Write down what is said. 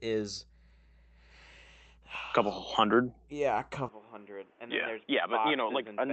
is a couple hundred. Yeah, a couple hundred. And then yeah. there's Yeah, but you know, like a normal